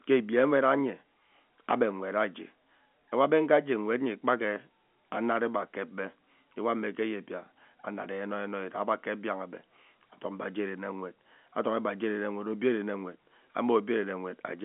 ke egbenwe rei anye ebe nwet ajee ewee agbe ghaa jee nwet je ikpagee ano aree gbee akep be, ewanwe ke yebia ano are ke ininoi raaa ebe akep biang ebe. Adom ebe ajee reune nwet adomi ebe ajee rene nwet, obie rene nwet mme obie rene nwet ajee